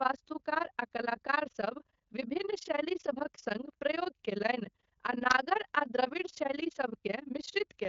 वास्तुकार आ कलाकार सब विभिन्न शैली सभक सङ्ग प्रयोग कयलनि, आ नागर आ द्रविड़ शैली सबकेँ मिश्रित